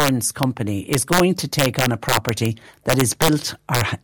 company is going to take on a property that is built or